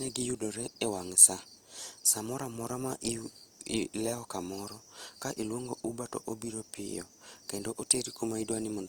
giyudore e wang' saa. Samoro amora ma ileo kamoro ka iluongo Uber to obiro piyo kendo oteri kuma idwani